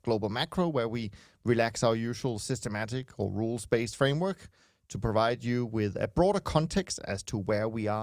global macro, where we relax our usual systematic or rules based framework to provide you with a broader context as to where we are